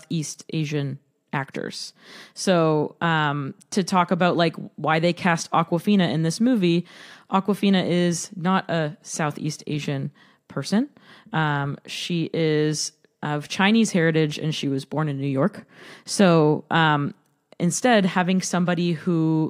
Southeast Asian actors. So um, to talk about like why they cast Awkwafina in this movie, Awkwafina is not a Southeast Asian person. Um, she is of Chinese heritage and she was born in New York. So um, instead, having somebody who